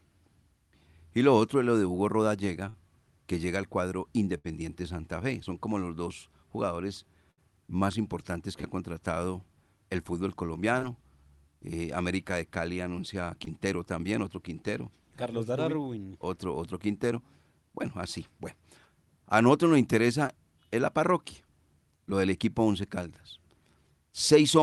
Y lo otro es lo de Hugo Rodallega, que llega al cuadro Independiente Santa Fe. Son como los dos jugadores más importantes que ha contratado el fútbol colombiano. Eh, América de Cali anuncia a Quintero también, otro Quintero. Carlos Darwin. Otro, otro Quintero. Bueno, así. Bueno. A nosotros nos interesa es la parroquia, lo del equipo Once Caldas. Seis